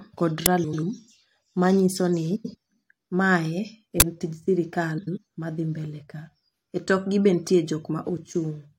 kod ralum manyiso ni mae en tij sirikal madhi mbele ka e tokgi be ntie jok ma ochung'.